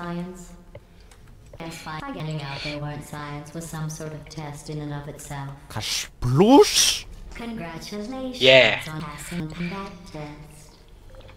science. I guess finding out they weren't science was some sort of test in and of itself. Congratulations yeah. on passing that test